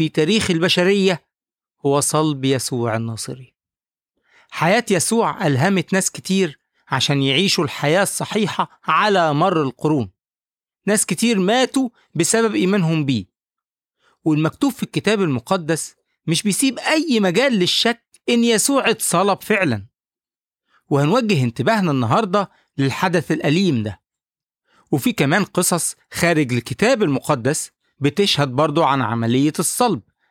تاريخ البشرية هو صلب يسوع الناصري حياة يسوع ألهمت ناس كتير عشان يعيشوا الحياة الصحيحة على مر القرون ناس كتير ماتوا بسبب إيمانهم بيه والمكتوب في الكتاب المقدس مش بيسيب أي مجال للشك إن يسوع اتصلب فعلا وهنوجه انتباهنا النهاردة للحدث الأليم ده وفي كمان قصص خارج الكتاب المقدس بتشهد برضو عن عملية الصلب